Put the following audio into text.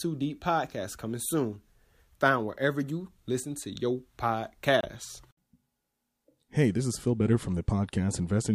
Too Deep podcast coming soon. Find wherever you listen to your podcast. Hey, this is Phil Better from the podcast Invest in